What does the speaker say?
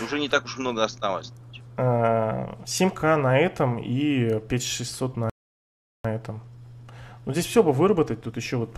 Уже не так уж много осталось. А, симка на этом и 5600 на этом. Ну здесь все бы выработать, тут еще вот